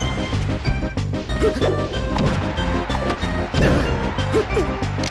Thank you.